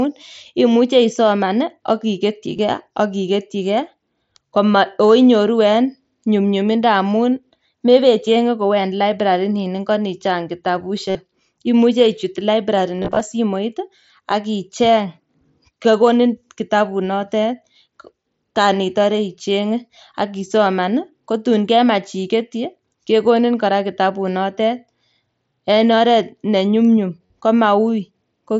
imuuchei akiketyi gei akiketyi kei koma oo inyooruu eng nyumnyumindaa amuun mebee chengeek kou en library niin ingo niin chaang kitabusiek imuuchei ichuut[Library] nebo simoit ii akicheeng kogonin kitabuut notet kaan itare icheenge akosomaan ko tuun kemaach iketyii kegonin kora kitabuut not et en oret ne nyumnyum koma wui ko